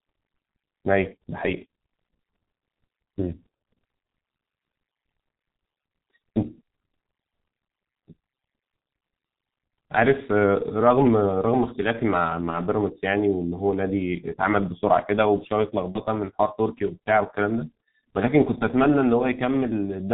ايوه ده حقيقي مم. عارف آه، رغم رغم اختلافي مع مع بيراميدز يعني وان هو نادي اتعمل بسرعه كده وبشويه لخبطه من حوار تركي وبتاع والكلام ده ولكن كنت اتمنى ان هو يكمل